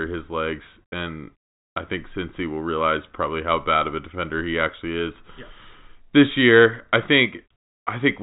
his legs. And I think Cincy will realize probably how bad of a defender he actually is. Yes. This year, I think, I think